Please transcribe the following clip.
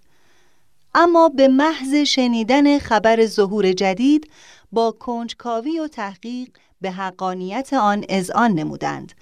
اما به محض شنیدن خبر ظهور جدید با کنجکاوی و تحقیق به حقانیت آن اذعان نمودند